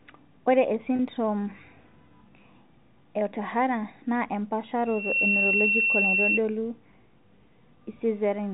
Ore esindirom eohtahara naa empaasharoto eneurological naitodolu iseizureni.